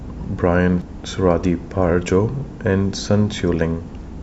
Brian Suradi Parjo and Sun Xueling